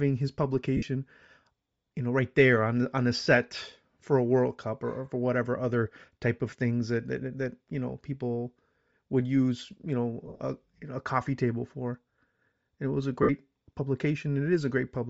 his publication, you know, right there on on a set for a World Cup or, or for whatever other type of things that that, that you know people would use, you know, a, you know, a coffee table for it was a great publication, and it is a great